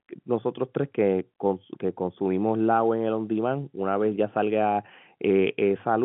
nosotros tres que, consumimos la consumimos en el on demand, una vez ya salga eh, esa